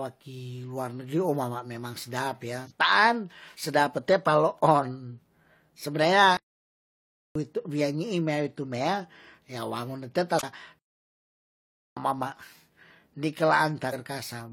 sawaki luar negeri oh mama memang sadapya taan sedap pe te paloon. Sebenarnya witu wiyaini imewi tumeya ya wangon ne te oh mama, dikelanta kasa